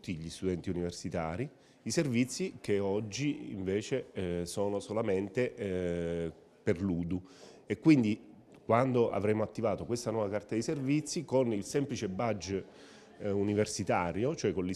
gli studenti universitari i servizi che oggi invece eh, sono solamente eh, per l'UDU e quindi quando avremo attivato questa nuova carta dei servizi con il semplice badge eh, universitario, cioè con